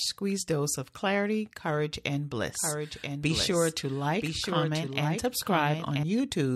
squeezed dose of clarity, courage, and bliss. Be sure to like, comment, and subscribe on YouTube,